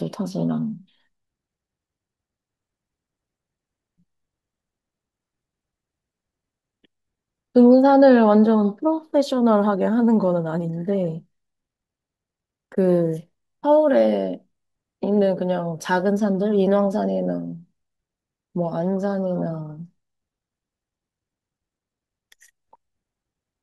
타지, 난. 등산을 완전 프로페셔널하게 하는 거는 아닌데, 그, 서울에 있는 그냥 작은 산들, 인왕산이나 뭐 안산이나